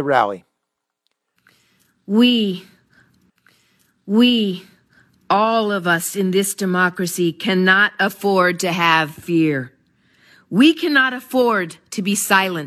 rally. We, all of us in this democracy cannot afford to have fear. We cannot afford to be silenced.